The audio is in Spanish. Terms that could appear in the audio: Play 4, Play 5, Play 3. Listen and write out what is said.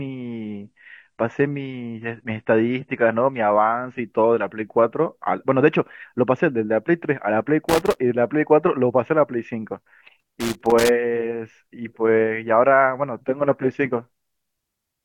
mi, pasé mis, es- mis estadísticas, ¿no? Mi avance y todo de la Play 4. al- bueno, de hecho, lo pasé de la Play 3 a la Play 4 y de la Play 4 lo pasé a la Play 5. Y pues, y pues, y ahora, bueno, tengo la Play 5.